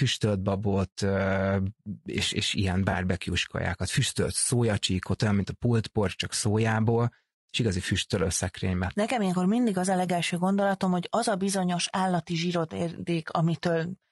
füstölt babot, és, és ilyen barbecue kajákat, füstölt szójacsíkot, olyan, mint a por, csak szójából, és igazi füstölő szekrényben. Nekem ilyenkor mindig az a legelső gondolatom, hogy az a bizonyos állati zsírodérdék, amitől